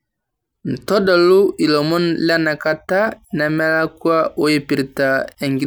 ntodolu ilomon lenakata nemelakua oipirta